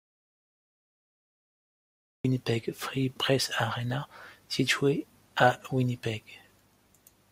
Winnipeg Free Press Arena situé à Winnipeg.